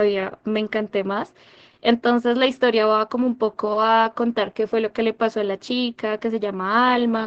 todavía me encanté más. Entonces la historia va como un poco a contar qué fue lo que le pasó a la chica, que se llama Alma,